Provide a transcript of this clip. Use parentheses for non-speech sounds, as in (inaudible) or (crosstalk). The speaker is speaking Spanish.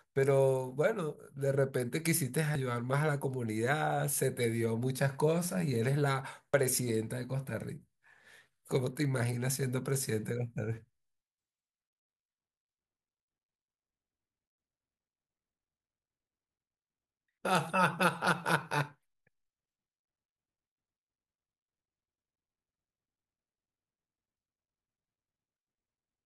pero bueno, de repente quisiste ayudar más a la comunidad, se te dio muchas cosas y eres la presidenta de Costa Rica. ¿Cómo te imaginas siendo presidente de Costa Rica? (laughs)